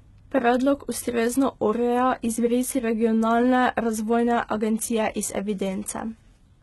Predlog ustrezno ureja izbris regionalne razvojne agencije iz evidence.